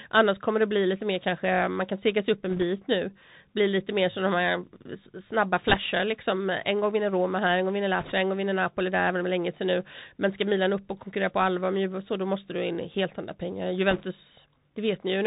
Annars kommer det bli lite mer kanske, man kan sega sig upp en bit nu, bli lite mer som de här snabba flashar liksom. En gång vinner Roma här, en gång vinner Lazio, en gång vinner Napoli där, även om det är länge sedan nu. Men ska Milan upp och konkurrera på allvar med Juve så då måste du in helt andra pengar. Juventus det vet ni ju